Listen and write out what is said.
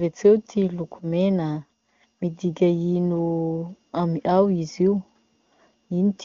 Vetsivetseo ty loko mena. Midika ino amy ao izy io? Ino ty